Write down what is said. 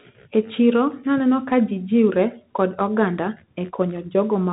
E chiro naneno ka ji riwre kod oganda e konyo jogo